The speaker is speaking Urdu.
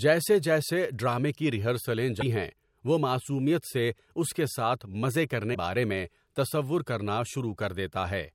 جیسے جیسے ڈرامے کی ریہرسلیں جاری ہیں، وہ معصومیت سے اس کے ساتھ مزے کرنے بارے میں تصور کرنا شروع کر دیتا ہے۔